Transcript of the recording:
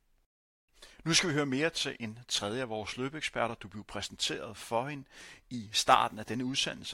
Nu skal vi høre mere til en tredje af vores løbeeksperter, du blev præsenteret for hende i starten af denne udsendelse,